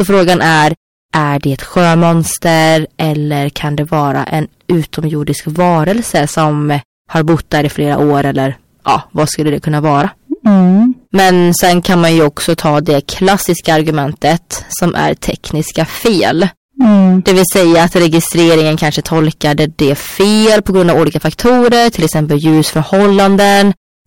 frågan är, är det ett sjömonster eller kan det vara en utomjordisk varelse som har bott där i flera år eller ja, vad skulle det kunna vara? Mm. Men sen kan man ju också ta det klassiska argumentet som är tekniska fel. Mm. Det vill säga att registreringen kanske tolkade det fel på grund av olika faktorer, till exempel ljusförhållanden,